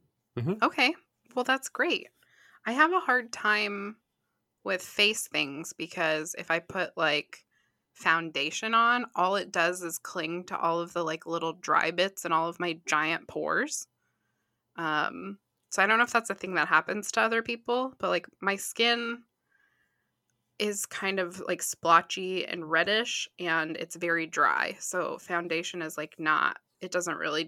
Mm-hmm. Okay. Well, that's great. I have a hard time with face things because if I put like foundation on, all it does is cling to all of the like little dry bits and all of my giant pores. Um, so I don't know if that's a thing that happens to other people, but like my skin is kind of like splotchy and reddish and it's very dry. So foundation is like not it doesn't really